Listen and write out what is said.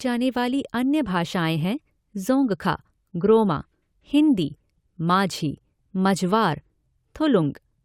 जाने वाली अन्य भाषाएं हैं ज़ोंगखा, ग्रोमा, हिंदी, माझी, मझवार, थुलुंग,